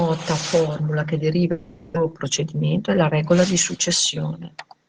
nota formula che deriva procedimento è la regola di successione.